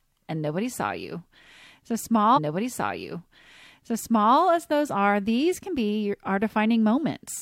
and nobody saw you. So, small as those are, these can be our defining moments.